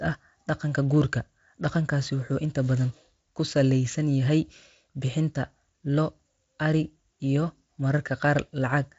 ah dhaqanka guurka. Dhaqankaasi wuxuu inta badan ku saleysan yahay bixinta lo’, ari, iyo mararka qaar lacag